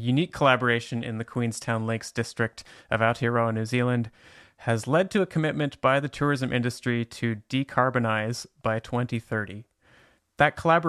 unique collaboration in the Queenstown Lakes district of Aotearoa, New Zealand, has led to a commitment by the tourism industry to decarbonize by 2030. That